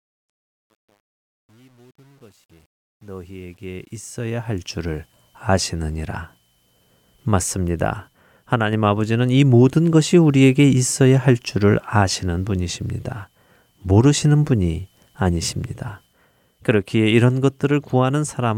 아버지께서 이 모든 것이 너희에게 있어야 할 줄을 아시느니라. 맞습니다. 하나님 아버지는 이 모든 것이 우리에게 있어야 할 줄을 아시는 분이십니다. 모르시는 분이 아니십니다. 그렇기에 이런 것들을 구하는 사람은